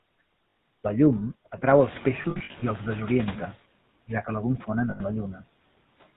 La llum atrau els peixos i els desorienta, ja que la confonen amb la lluna.